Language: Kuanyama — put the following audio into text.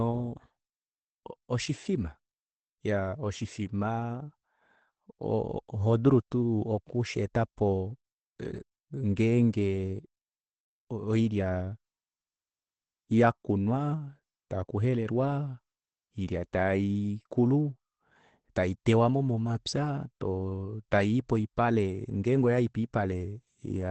oshifima iyaa oshifima oo ohodulu tuu okusheetapo ngenge oilya yakunwa takuhelelwa oilya taikulu taitewamo momapya tayii poipale ngenge oyayi poipale